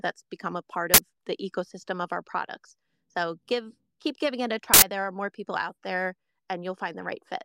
that's become a part of the ecosystem of our products. So give keep giving it a try. There are more people out there and you'll find the right fit.